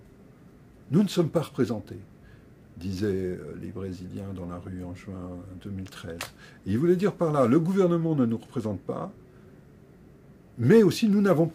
Nous ne sommes pas représentés disaient euh, les Brésiliens dans la rue en juin 2013. Et il voulait dire par là, le gouvernement ne nous représente pas, mais aussi nous n'avons pas